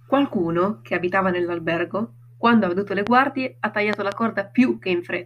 Qualcuno, che abitava nell'albergo, quando ha veduto le guardie, ha tagliato la corda più che in